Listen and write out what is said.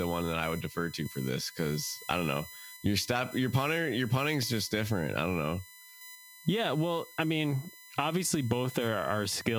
the one that I would defer to for this because I don't know your step, your punter, your punting's just different. I don't know. Yeah, well, I mean, obviously both are, are skills